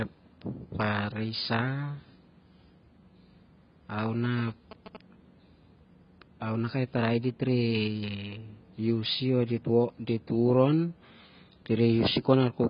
ep resa, how na kai tarai dit reh usi o- dit wuvur on. Dit reh arkokor